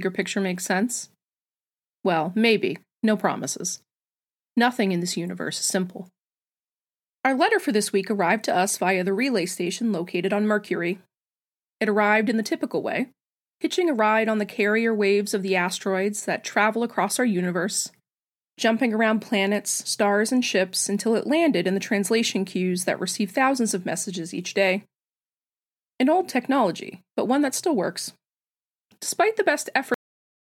picture makes sense. Well, maybe, no promises. Nothing in this universe is simple. Our letter for this week arrived to us via the relay station located on Mercury. It arrived in the typical way, hitching a ride on the carrier waves of the asteroids that travel across our universe, jumping around planets, stars, and ships until it landed in the translation queues that receive thousands of messages each day. An old technology, but one that still works. Despite the best efforts